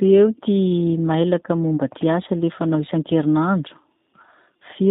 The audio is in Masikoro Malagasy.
eo ty mailaky momba ty asa alefanao isankerinandro? Firy